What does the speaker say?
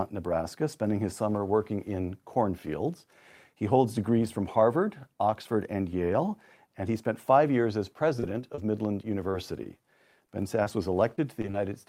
Nebraska, spending his summer working in cornfields. He holds degrees from Harvard, Oxford, and Yale, and he spent five years as president of Midland University. Ben Sasse was elected to the United